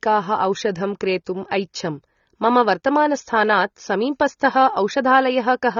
गुलिकाः औषधं क्रेतुम् ऐच्छम्, मम वर्तमानस्थानात् समीपस्थः औषधालयः कः?